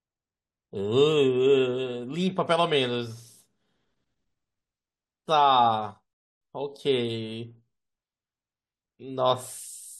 Ah, limpa, pelo menos. Tá, ok. Nossa,